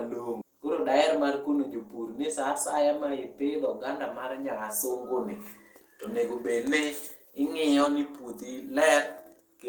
malongo. Koro daher mar kono jopur ni saa asaya ma ipidho oganda mar nyasungu ni to onego obed ni ingiyo ni puothi ler